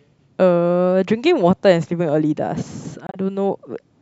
uh drinking water and sleeping early does I don't know